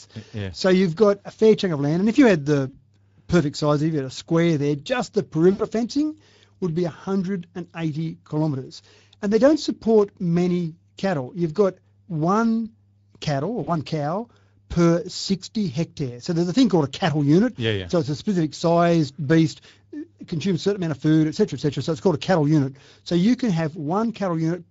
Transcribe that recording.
Yeah. So you've got a fair chunk of land. And if you had the perfect size, if you had a square there, just the perimeter fencing would be 180 kilometres. And they don't support many cattle. You've got one cattle or one cow per 60 hectare. So there's a thing called a cattle unit. Yeah, yeah. So it's a specific sized beast, consumes a certain amount of food, etc., etc. So it's called a cattle unit. So you can have one cattle unit